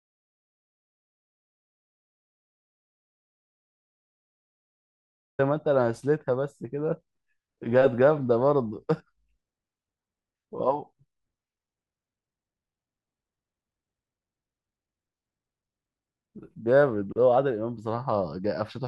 زي ما انت انا هسلتها بس كده جت جامده برضه جامد هو عادل امام بصراحه جا- قفشته